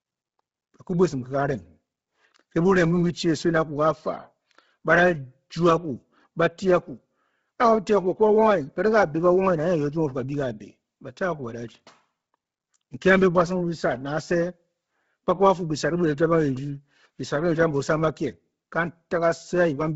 ke kare ke bure mbuu bi muu bi chi eso èné akwu ga faa, bǎ dǎ juǔ a kwu, a a ba tě akwu ba kwu ba wonghe, erenge bakwu ba wonghe, erenge bakwu ba wonghe namye-nangye o-jo o-fuu kabyí kǎ-bě, ba-tca akwu ba-da rdi ekie mbe bua sung bi sàd nè asé-kpakpa ba fuu bísàd mbii bi juabe bo-osang bakie, kantig àsè a-yib gambi,